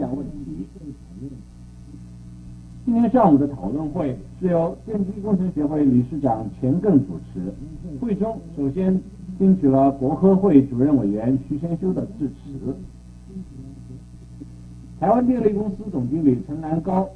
项问题。今天上午的讨论会是由电机工程学会理事长钱更主持。会中首先听取了国科会主任委员徐先修的致辞。台湾电力公司总经理陈南高